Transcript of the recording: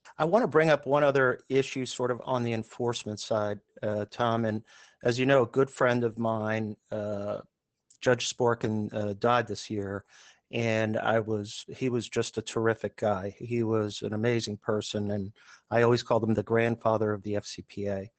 I want to bring up one other issue, sort of on the enforcement side, uh, Tom. And as you know, a good friend of mine, uh, Judge Sporkin, uh, died this year, and I was he was just a terrific guy. He was an amazing person, and I always called him the grandfather of the FCPA